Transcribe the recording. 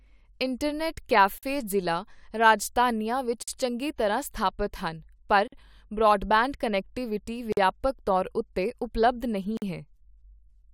Internet cafe ਜ਼ਿਲ੍ਹਾ ਰਾਜਧਾਨੀਆਂ ਵਿੱਚ ਚੰਗੀ ਤਰ੍ਹਾਂ ਸਥਾਪਿਤ ਹਨ, ਪਰ ਬ੍ਰਾਡਬੈਂਡ ਕਨੈਕਟੀਵਿਟੀ ਵਿਆਪਕ ਤੌਰ ਉੱਤੇ ਉਪਲਬਧ ਨਹੀਂ ਹੈ।